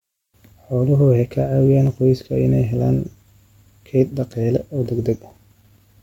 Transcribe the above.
Xooluhu waxay ka caawiyaan qoysaska inay helaan kayd dhaqaale oo degdeg ah.